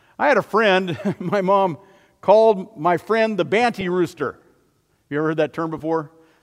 I had a friend, my mom called my friend the banty rooster. You ever heard that term before?